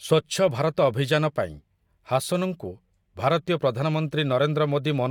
ସ୍ୱଚ୍ଛ ଭାରତ ଅଭିଯାନ ପାଇଁ ହାସନଙ୍କୁ ଭାରତୀୟ ପ୍ରଧାନମନ୍ତ୍ରୀ ନରେନ୍ଦ୍ର ମୋଦୀ